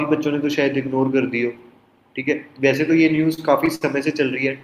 बच्चों ने तो शायद इग्नोर कर दी हो ठीक है वैसे तो ये न्यूज़ काफ़ी समय से चल रही है